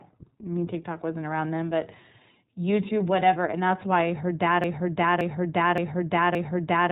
I mean, TikTok wasn't around then, but YouTube, whatever. And that's why her data